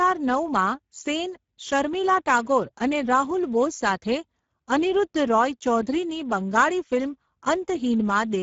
હજાર નવમાં, સેન શર્મિલા ટાગોર અને રાહુલ બોઝ સાથે અનિરુદ્ધ રોય ચૌધરીની બંગાળી ફિલ્મ અંતહીનમાં